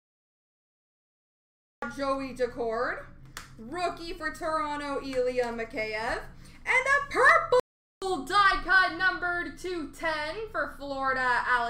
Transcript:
Joey Daccord. Rookie for Toronto, Ilya Mikheyev. And a purple die cut numbered 210 for Florida,